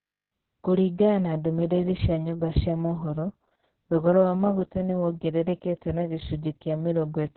Kuringana na ndumĩrĩri cia nyumba cia mohoro, thogora wa maguta nĩwongererekete na gĩcunjĩ kĩa mĩrongo